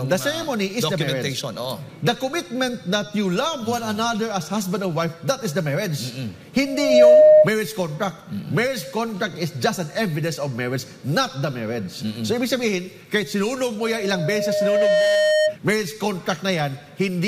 the ceremony uh, is the marriage. Oh. The commitment that you love one another as husband and wife, that is the marriage. Mm -hmm. Hindi yung marriage contract. Mm -hmm. Marriage contract is just an evidence of marriage, not the marriage. Mm -hmm. So ibig sabihin, kahit sinunog mo yan, ilang beses sinunog mo yung marriage contract na yan, hindi